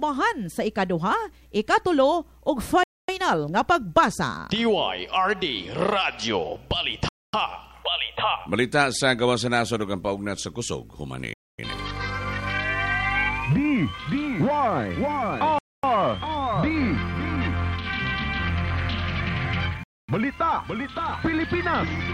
aprobahan sa ikaduha, ikatulo ug final nga pagbasa. DYRD Radio Balita. Balita. Balita sa gawas sa nasod ug paugnat sa kusog humanin. D D Y Y R D Balita, Balita, Pilipinas.